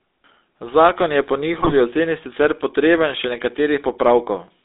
Zakon je po njihovi oceni sicer potreben še nekaterih popravkov.